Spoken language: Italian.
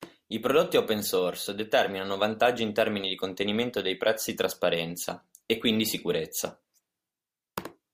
I prodotti open source determinano vantaggi in termini di contenimento dei prezzi trasparenza, e quindi sicurezza.